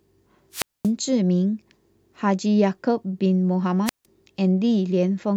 Zhiming Haji Ya'Acob Bin Mohamed and Li Lienfung